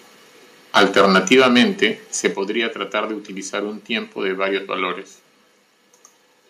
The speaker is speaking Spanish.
Alternativamente, se podría tratar de utilizar un tiempo de varios valores.